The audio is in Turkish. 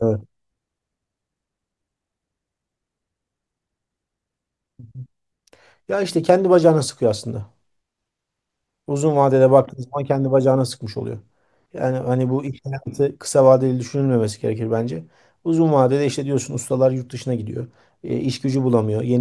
Evet. Ya işte kendi bacağına sıkıyor aslında. Uzun vadede baktığınız zaman kendi bacağına sıkmış oluyor. Yani hani bu iş hayatı kısa vadeli düşünülmemesi gerekir bence. Uzun vadede işte diyorsun ustalar yurt dışına gidiyor. E, iş gücü bulamıyor. Yeni